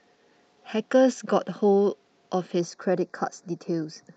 hackers got hold of his credit card details